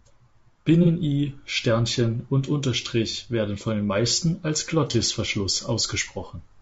Binnen-I, Sternchen und Unterstrich werden von den meisten als Glottisverschluss ausgesprochen.